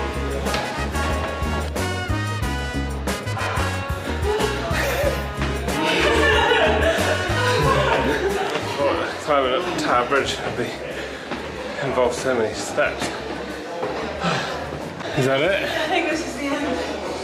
climbing up the Tower Bridge would be involve so many steps. Is that it? I think this is the end.